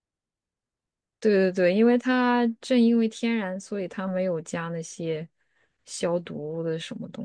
对对对，因为它正因为天然，所以它没有加那些消毒的什么东